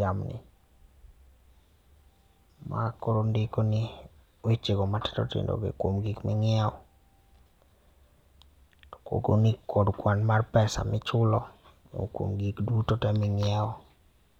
jamni. Ma koro ondiko ni weche matindo tindo kuom gik ma inyiewo, ka ogoni kod kwan mag pesa mi ichulo kuom gik moko duto ma inyiewo.